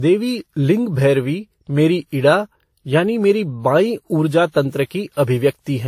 देवी लिंग भैरवी मेरी इड़ा यानी मेरी बाईं ऊर्जा तंत्र की अभिव्यक्ति